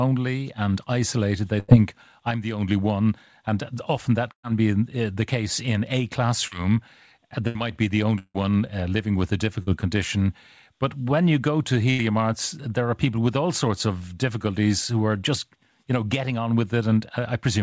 lonely and isolated. They think, I'm the only one. And often that can be uh, the case in a classroom. Uh, they might be the only one living with a difficult condition. But when you go to Helium Arts, there are people with all sorts of difficulties who are just, you know, getting on with it. And I presume